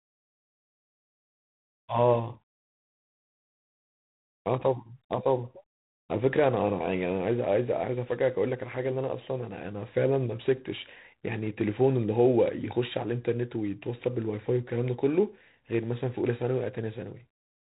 اه اه طبعا اه طبعا على فكرة أنا أنا يعني أنا عايز عايز عايز أفاجئك أقول لك على حاجة اللي أنا أصلا أنا أنا فعلا ما مسكتش يعني تليفون اللي هو يخش على الإنترنت ويتوصل بالواي فاي والكلام ده كله غير مثلا في أولى ثانوي أو تانية ثانوي